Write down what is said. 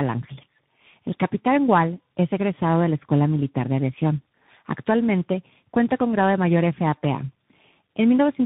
Ángeles. El capitán Gual es egresado de la Escuela Militar de Aviación. Actualmente cuenta con grado de mayor FAPA. En